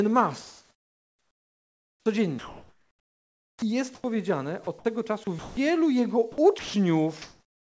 en masse, codziennie. I jest powiedziane, od tego czasu wielu jego uczniów